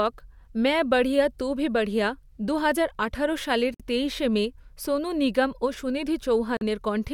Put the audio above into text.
'ম্যায় বঢ়িয়া তু ভি বঢ়িয়া', দুহাজার আঠারো সালের তেইশে মে, সোনু নিগম ও সুনিধি চৌহানের কণ্ঠে